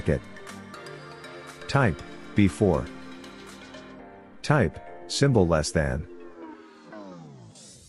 type B4 type symbol less than